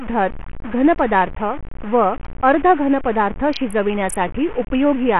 पद्धत घन पदार्थ व अर्धघन पदार्थ शिजविण्यासाठी उपयोगी